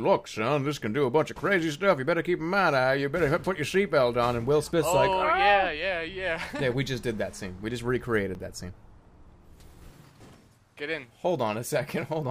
"Look, son, this can do a bunch of crazy stuff. You better keep in mind. Uh, you better put your seatbelt on." And Will Smith's oh, like, "Oh ah. yeah, yeah, yeah." yeah, we just did that scene. We just recreated that scene. Get in. Hold on a second. Hold